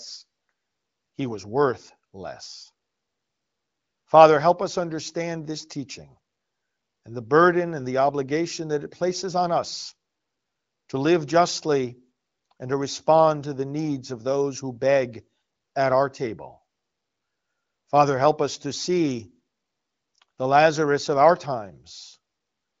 he was worth less. Father, help us understand this teaching and the burden and the obligation that it places on us to live justly and to respond to the needs of those who beg at our table. Father, help us to see the Lazarus of our times,